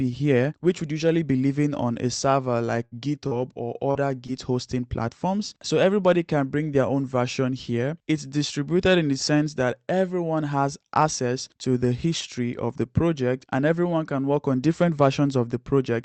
here, which would usually be living on a server like GitHub or other Git hosting platforms. So everybody can bring their own version here. It's distributed in the sense that everyone has access to the history of the project and everyone can work on different versions of the project